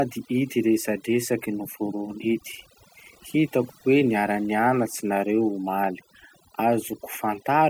ity resadresaky noforony ity: Hitako hoe niara-nianatsy nareo omaly. Azoko fantary